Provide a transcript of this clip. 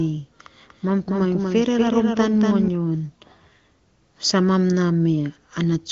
nei, mam komainy ferera rom tan moyon. Sa mam naa mee ana